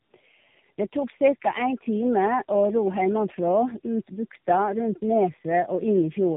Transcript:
Det tok cirka en time å ro heimefra, ut bukta, rundt neset og inn i fjorden.